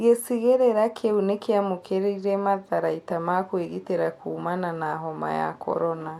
Gĩcigĩrĩra kĩu nĩkĩamũkĩrīre matharaita ma kũĩgitĩra kũũmana na homa ya korona